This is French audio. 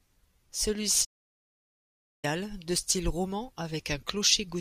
Celui-ci l'Abbatiale, de style roman avec un clocher